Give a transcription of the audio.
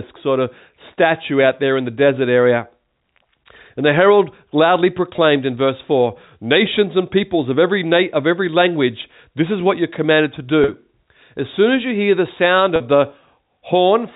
sort of statue out there in the desert area. And the herald loudly proclaimed in verse 4 Nations and peoples of every, na- of every language, this is what you're commanded to do. As soon as you hear the sound of the horn,